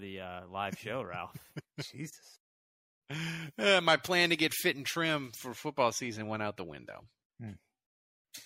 the uh, live show, Ralph. Jesus. Uh, my plan to get fit and trim for football season went out the window. Hmm.